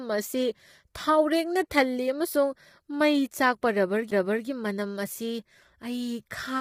ꯑꯁꯤ ꯊꯥꯎꯔꯦꯛꯅ ꯊꯜꯂꯤ ꯑꯃꯁꯨꯡ ꯃꯩ ꯆꯥꯛꯄ ꯔꯕꯔꯒꯤ ꯃꯅꯝ ꯑꯁꯤ ꯑꯩ ꯈꯥꯡꯕ